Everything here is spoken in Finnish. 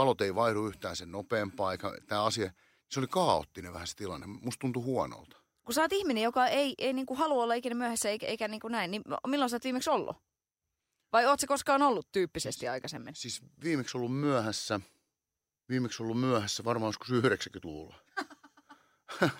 valot ei vaihdu yhtään sen nopeampaa. Eikä, tämä asia, se oli kaoottinen vähän se tilanne. Musta tuntui huonolta. Kun sä oot ihminen, joka ei, ei niin kuin halua olla ikinä myöhässä eikä, eikä niin kuin näin, niin milloin sä oot viimeksi ollut? Vai oot se koskaan ollut tyyppisesti aikaisemmin? Siis viimeksi ollut myöhässä – viimeksi ollut myöhässä varmaan joskus 90-luvulla.